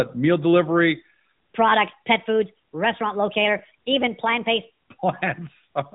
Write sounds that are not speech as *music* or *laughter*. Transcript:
but meal delivery, products, pet foods, restaurant locator, even plant based *laughs* plants. All